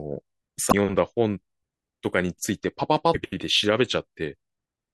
の、最読んだ本とかについて、パパパ指で調べちゃって、